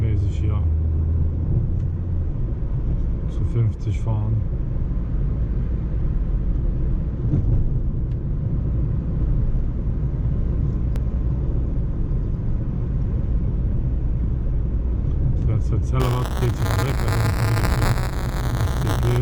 geht es wieder weg. Also muss man wieder für aufs Display,